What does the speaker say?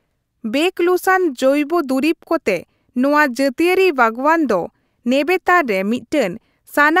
ᱵᱮᱠᱚᱞᱩᱥᱟᱱ ᱡᱚᱹᱭᱵᱚ ᱫᱩᱨᱤᱵᱽ ᱠᱚᱛᱮ ᱱᱚᱣᱟ ᱡᱟᱹᱛᱤᱭᱟᱹᱨᱤ ᱵᱟᱜᱽᱣᱟᱱ ᱫᱚ ᱱᱮᱵᱮᱛᱟᱨ ᱨᱮ ᱢᱤᱫᱴᱮᱱ ᱥᱟᱱᱟ